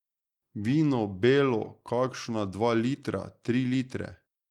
Vino, belo, kakšna dva litra, tri litre.